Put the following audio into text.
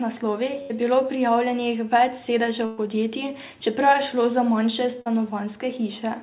naslovih je bilo prijavljenih več sedežev podjetij, čeprav je šlo za manjše stanovanjske hiše.